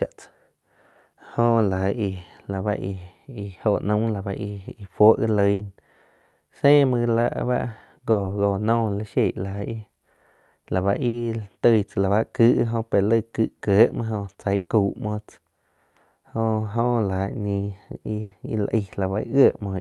cha tzá jóh la íh la ba íh jo naum la ba íh fuo ji loig náh se muo ji láh áh jóh-jóh noh li shieg la íh, lá bá ih toig gi tzá la bá kig gi jo pe ki kie muoh jo chaig cau muo tzá jo-jo la ñi íh la jie muo